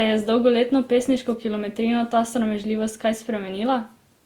je z dolgoletno pesniško kilometrino ta sramežljivost kaj spremenila?